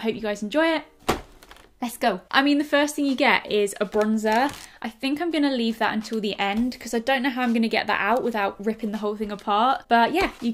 hope you guys enjoy it. Let's go. I mean, the first thing you get is a bronzer. I think I'm going to leave that until the end because I don't know how I'm going to get that out without ripping the whole thing apart. But yeah, you